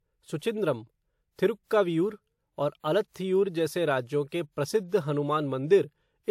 सुचिंद्रम, थिरुक्कावीयूर और आलथ्थियूर जैसे राज्यों के प्रसिद्ध हनुमान मंदिर